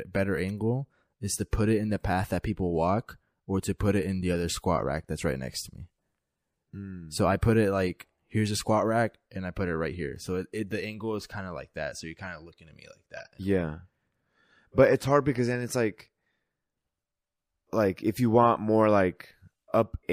better angle is to put it in the path that people walk, or to put it in the other squat rack that's right next to me. Mm. So I put it like here's a squat rack, and I put it right here. So it, it the angle is kind of like that. So you're kind of looking at me like that. Yeah, but it's hard because then it's like like if you want more like up